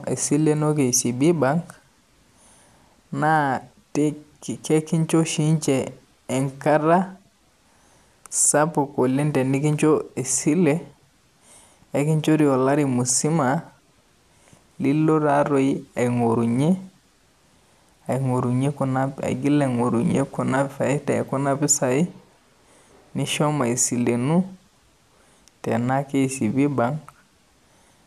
aisileno kcb bank naa kekincho oshi ninche enkata tenikincho esile enkinchori olari musima lino aing'orunyie kuna faida ekuna pisai nishomo aisilenu tena kcb bank